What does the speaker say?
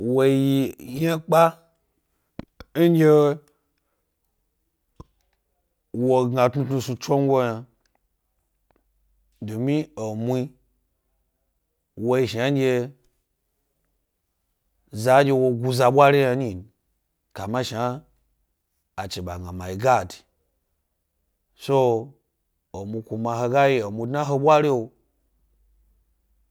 Wo yi myapka ndye wo gria tnunusnu chego yna domi enu wo yi shnansye za dye gu za bwari yna n kama shna ache ɓa gna god. So kuma he ga yi enu dna he ɓwari o,